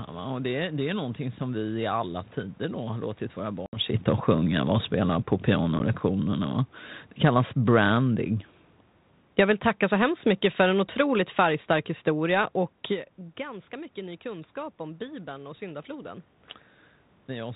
här. Va? Och det, det är någonting som vi i alla tider då har låtit våra barn sitta och sjunga va? och spela på pianolektionerna. Va? Det kallas branding. Jag vill tacka så hemskt mycket för en otroligt färgstark historia och ganska mycket ny kunskap om Bibeln och syndafloden. Det är jag